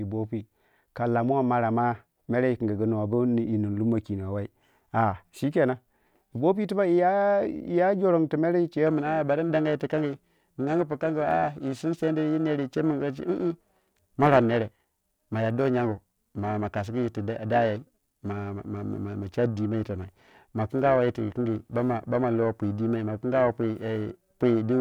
Yii boopu ka lamuwei maraauma ere i kingugu nuwa bu yii nin lummo kinowo wai a'a chikenan yii boopui tibbag yii ya yiiya jorandu tu mera yii cheu min bari ndanga irtikangi angi pii kangu a'a yii sinsedi yii ner yii chemin gachi mm marornere a yarduwe yangu ma kasgu yirtu dayei chardiimei ii tono ma kingawai yirtikingi bama lopudimai akingawai ui a pui du